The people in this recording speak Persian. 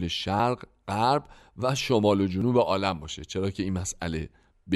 شرق، غرب و شمال و جنوب عالم باشه چرا که این مسئله